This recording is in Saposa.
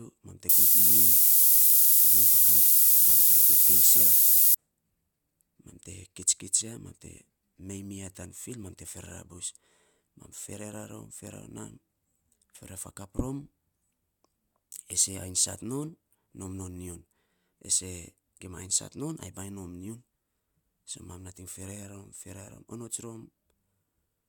mam te gut nyiun mam te gut nyiun gut nyiun fakap mam te teis ya mam te kitskits ya mei miya ta fil ma te ferera, mam te ferera buts, mam ferara, rom, ferera rom ferera fakap rom, ai see aisait non, nom nyiun, se gima aisait non, gima nom on nyiun. So mam nating ferera rom onots rom